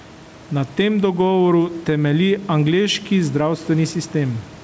Na tem dogovoru temelji angleški zdravstveni sistem.